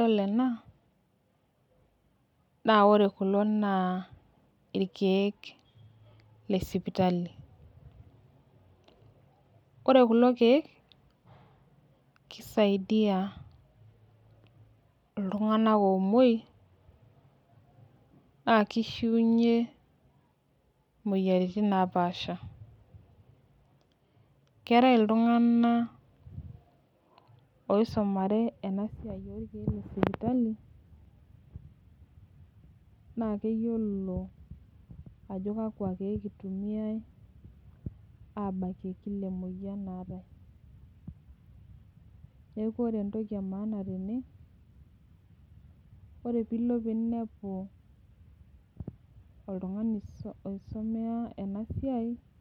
ena naa ore kulo naa ilkeek le sipitali. Ore kulo keek keisaidia iltung'anak oomwoi, naakeishuunye imoyiaritin napaasha. Keatai iltung'ana oisumare ena siai olkeek le sipitali naa keyiolo ajo kakwa keek eitumiyai abakie, kila emoyian naatai. Neaku ore entoki e maaana tene, naa ore pee ilo ninepu oltung'ani oisumea ena siai,